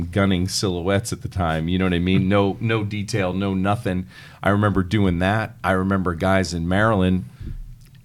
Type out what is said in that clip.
gunning silhouettes at the time. You know what I mean? No, no detail, no nothing. I remember doing that. I remember guys in Maryland